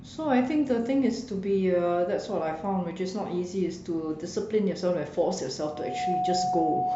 so I think the thing is to be uh that's what I found which is not easy is to to discipline and force yourself and actually just go